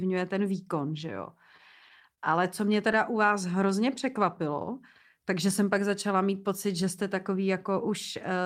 ovlivňuje ten výkon, že jo. Ale co mě teda u vás hrozně překvapilo, takže jsem pak začala mít pocit, že jste takový jako už uh,